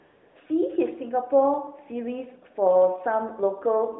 see his Singapore series for some local